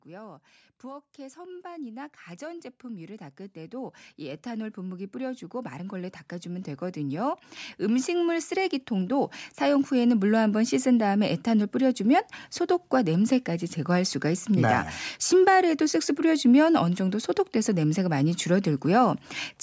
되고요. 부엌의 선반이나 가전제품 위를 닦을 때도 이 에탄올 분무기 뿌려주고 마른 걸레 닦아주면 되거든요. 음식물 쓰레기통도 사용 후에는 물로 한번 씻은 다음에 에탄올 뿌려주면 소독과 냄새까지 제거할 수가 있습니다. 네. 신발에도 섹스 뿌려주면 어느 정도 소독돼서 냄새가 많이 줄어들고요.